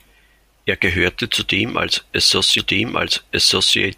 Er gehörte zudem als "Associate